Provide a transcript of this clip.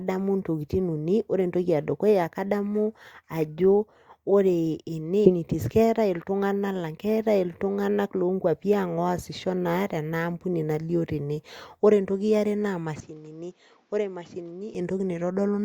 kadamu intokitin uni. Ore entoki edukuya kadamu ajo ore ene opportunities. Keetai iltung'ana lang' keetai iltung'anak loonkuapi ang' loasisho naa tenaampuni nalio tene. Ore entoki eare naa mashinini ore mashinini entoki naitodolu,